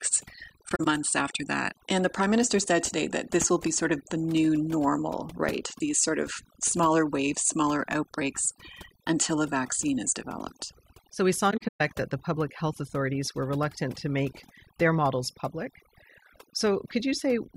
for months after that. And the prime minister said today that this will be sort of the new normal, right? These sort of smaller waves, smaller outbreaks until a vaccine is developed. So we saw in Quebec that the public health authorities were reluctant to make their models public. So could you say